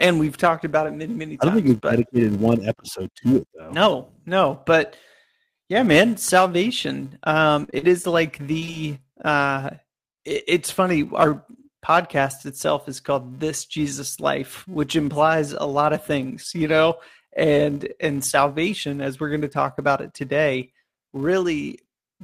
and we've talked about it many many times. I don't think we've dedicated one episode to it though. No, no, but yeah, man, salvation. Um, it is like the. Uh, it, it's funny. Our podcast itself is called "This Jesus Life," which implies a lot of things. You know, and and salvation as we're going to talk about it today really